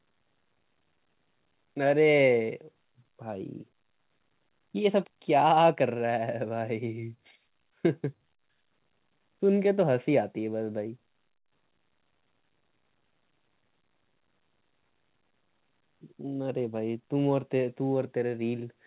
अरे भाई ये सब क्या कर रहा है भाई सुन के तो हंसी आती है बस भाई अरे भाई तुम और ते, तू और तेरे रील